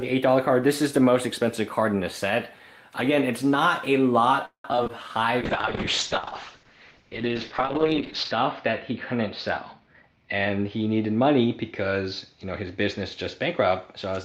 an $8 card. This is the most expensive card in the set. Again, it's not a lot of high value stuff. It is probably stuff that he couldn't sell. And he needed money because, you know, his business just bankrupt. So I was